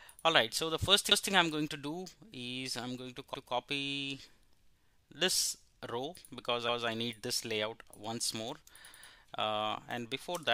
alright so the first thing I'm going to do is I'm going to copy this row because I need this layout once more uh, and before